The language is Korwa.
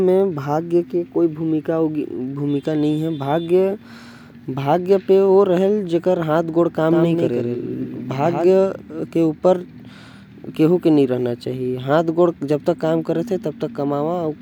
म भाग्य के कोई भूमिका नही हवे। भाग्य म ओ निर्भर रहथे जेमन के हाथ पैर नही होथे। सफलता म मेहनत के भूमिका होथे। अगर तै मेहनत करबे तो तै